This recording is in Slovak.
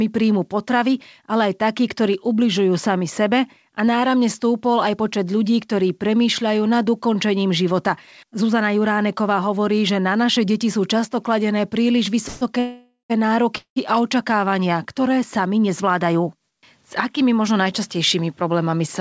príjmu potravy, ale aj takí, ktorí ubližujú sami sebe a náramne stúpol aj počet ľudí, ktorí premýšľajú nad ukončením života. Zuzana Juráneková hovorí, že na naše deti sú často kladené príliš vysoké nároky a očakávania, ktoré sami nezvládajú. S akými možno najčastejšími problémami sa